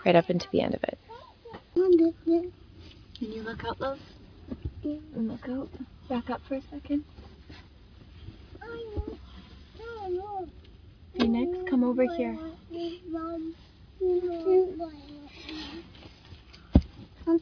right up into the end of it. Can you look out, love? And Look out. Back up for a second. Phoenix, come over here.